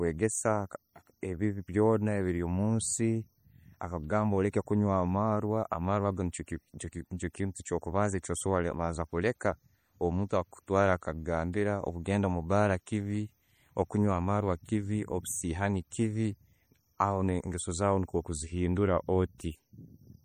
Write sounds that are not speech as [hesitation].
akakwegesa ebibi byona ebiri munsi, akakugamba oleke kunywa amarwa, amarawa nichyo [hesitation] ekintu ekyo'kubanza kuleka, omuntu akakutwara akakugambira, okugenda mu kubara kibi, okunywa amarwa kibi, obusiyaani kibi, aho engezo zaawe niiko okuzihindura otti.